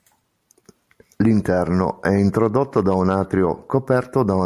L'interno è introdotto da un atrio coperto da una